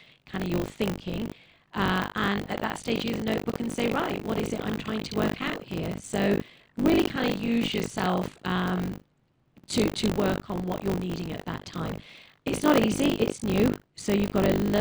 kind of your thinking. Uh, and at that stage, use a notebook and say, right, what is it I'm trying to work out here? So, really kind of use yourself um, to, to work on what you're needing at that time. It's not easy, it's new. So, you've got to learn